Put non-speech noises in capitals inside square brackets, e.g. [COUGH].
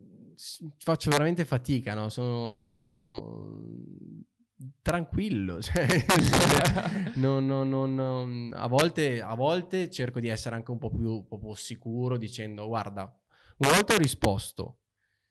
faccio veramente fatica, no? Sono tranquillo. [LAUGHS] Cioè, non, non, non, a, volte, a, volte, cerco di essere anche un po' più proprio sicuro dicendo guarda, una volta ho risposto,